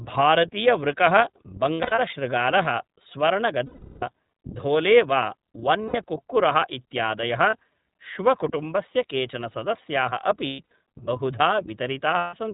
भारतीयवृकः, बङ्गालशृगालः, स्वर्णगदडः, धोले वा वन्यकुक्कुरः इत्यादयः श्वकुटुम्बस्य केचन सदस्याः अपि बहुधा वितरिताः सन्ति